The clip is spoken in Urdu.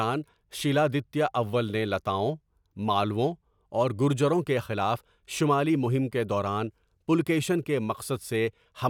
شیلآدتیہ اول نے لتاؤں، مالَووں اور گرجروں کے خلاف شمالی مہم کے دوران پُلکیشن کے مقصد سے